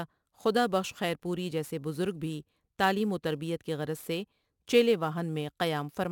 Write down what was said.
خدا بخش خیر پوری جیسے بزرگ بھی تعلیم وتربیت کی غرض سے چیلے واہن میں قیام